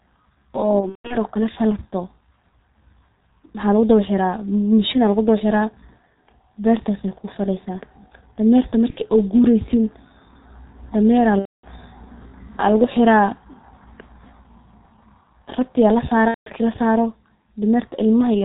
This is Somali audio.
oo beer oo kale fali rabto maxaa lagudawa xiraa mashin ayaa lagudawaxiraa beeertas aye kufaleysa. Dameerta marki oo gureysin dameer aya laguxira rati aa lasaraa marki lasaaro dameerta ilmaha iyo